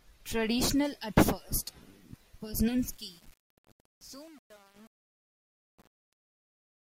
Traditional at first, Poznanski soon turned to a different course.